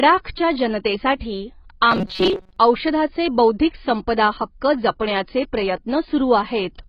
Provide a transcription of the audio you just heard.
लडाखच्या जनतेसाठी 'आमची' औषधाचे बौद्धिक संपदा हक्क जपण्याचे प्रयत्न सुरु आहेत.